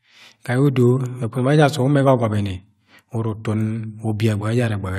Ga yẹ odo ọsọm ẹjara ọsọm wẹ umẹ ga ọgọbini, uru utum ubi e̱ghe̱ghẹ ẹjara ẹgbẹghẹ.